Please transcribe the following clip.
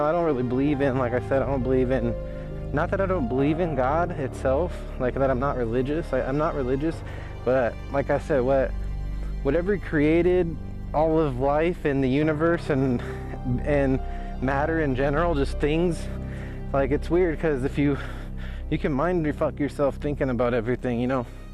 I don't really believe in, like I said, I don't believe in not that I don't believe in God itself, like that I'm not religious. I, am not religious, but like I said, what whatever created all of life and the universe and and matter in general, just things. Like it's weird because if you you can mind fuck yourself thinking about everything, you know.